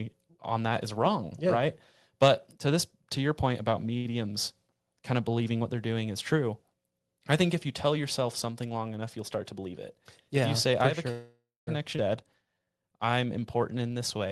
on that is wrong. Yeah. Right. But to this, to your point about mediums kind of believing what they're doing is true. I think if you tell yourself something long enough, you'll start to believe it. Yeah, if you say, I have sure. a connection dead, I'm important in this way,